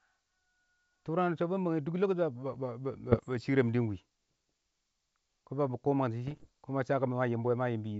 tʊrang dɪ shɔ ba mang nɪ duk lokacin ba ba ba shɪrɛm dʊ ɪng,kɔn ba kɔ mangshɪ nɪ,kɔn ma sha kɔ mɪ yɪmbɔ wɛ ma yɪmbɔ nɪ